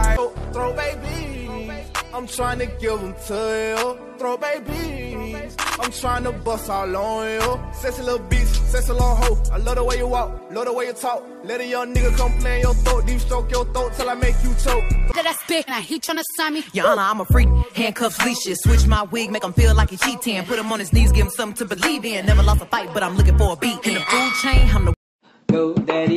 Throw, throw babies, I'm trying to give them to you Throw babies, I'm trying to bust all on you Sexy little beast. sexy little hoe I love the way you walk, love the way you talk Let a young nigga come play your throat Deep stroke your throat till I make you choke Did I spit and I on tryna sign me know I'm a freak Handcuffs, leashes, switch my wig, make him feel like a cheat cheating. Put him on his knees, give him something to believe in. Never lost a fight, but I'm looking for a beat. In the food chain, I'm the Go, daddy,